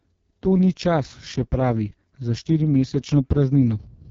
To ni čas, še pravi, za štirimesečno praznino.